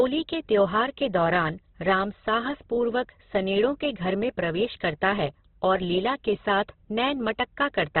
होली के त्योहार के दौरान राम साहसपूर्वक सनेड़ों के घर में प्रवेश करता है और लीला के साथ नैन मटक्का करता